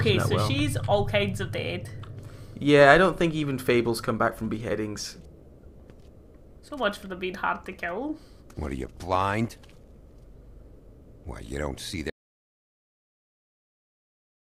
Okay, so well. she's all kinds of dead. Yeah, I don't think even fables come back from beheadings. So much for them being hard to kill. What are you, blind? Why, you don't see there's